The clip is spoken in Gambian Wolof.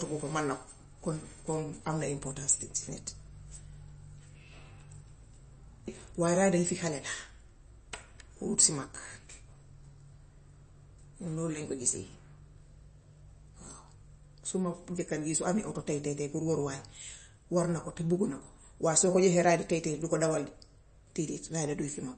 boppu man na ko. Kon comme am na importance waaye ride si xale la, duhut si mag. Ñun noonu lañ ko gisee waaw. Suma jëkkër jii su amee oto tay tay pour woruwaay war na ko te bugg na ko waaye soo ko joxee ride tay tay du ko dawal de, déedéet ride du yëfi mag,